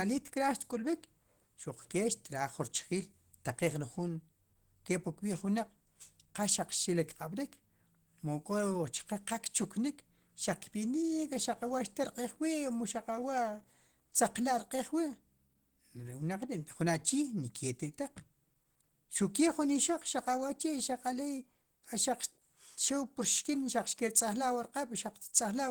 aliit kraaj xtk'ub'ik, xuqkee traaj ju chjiil, xttaqiij ne juun kepli kb'iij ke wnaq qa xaq liachii k'q'ab'rik, mu kó re chqe qal kchuknik, xaq kb'nik xaq awa' xteel rq'iij wi' kir tzaqla' rq'iij wi' ri wnaq ri' jun achii ni qeetri' taaq xuqkee jun ixoq xaq awa'chi' aley xaq xew wu pirxkin, ki'rtz'aajla'wur q'aab' ki rtzaajla'